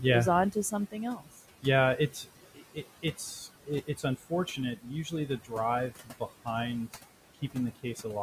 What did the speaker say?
Yeah, goes on to something else. Yeah, it's it, it's it's unfortunate. Usually, the drive behind keeping the case